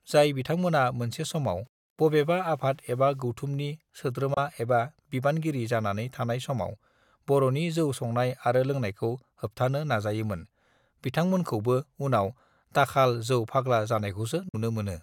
जाय बिथांमोना मोनसे समाव बबेबा आफाद एबा गौथुमनि सोद्रोमा एबा बिबानगिरि जानानै थानाय समाव बर नि जौ संनाय आरो लोंनायखौ होबथानो नाजायोमोन बिथांमोनखौबो उनाव दाखाल जौ फाग्ला जानायखौसो नुनो मोनो